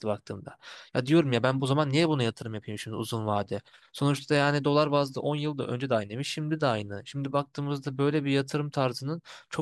baktığımda. Ya diyorum ya ben bu zaman niye buna yatırım yapayım şimdi uzun vade? Sonuçta yani dolar bazlı 10 yılda önce de aynıymış, şimdi de aynı. Şimdi baktığımızda böyle bir yatırım tarzının çok